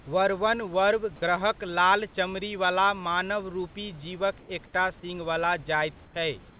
वर्वन वर्व ग्रहक लाल चमड़ीवला मानवरूपी जीवक एकटा सीङ्घवला जाति छै।